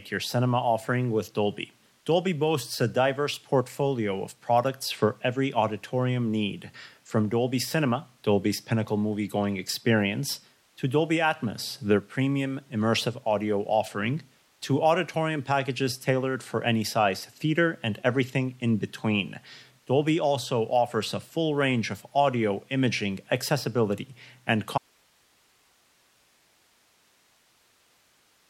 your cinema offering with Dolby. Dolby boasts a diverse portfolio of products for every auditorium need, from Dolby Cinema, Dolby's pinnacle movie going experience, to Dolby Atmos, their premium immersive audio offering, to auditorium packages tailored for any size theater and everything in between. Dolby also offers a full range of audio, imaging, accessibility, and